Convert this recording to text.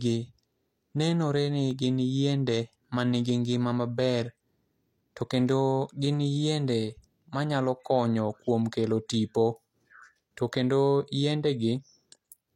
nenore ni gin yiende manigi ngima maber to kendo gin yiende manyalo konyo kuom kelo tipo. To kendo yiendegi